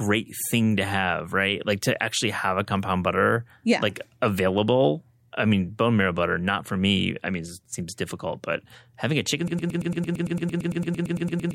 great thing to have, right? Like to actually have a compound butter, yeah. like available. I mean, bone marrow butter, not for me. I mean, it seems difficult, but having a chicken